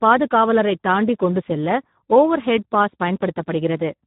பாதுகாவலரைத் தாண்டி கொண்டு செல்ல ஓவர்ஹெட் பாஸ் பயன்படுத்தப்படுகிறது.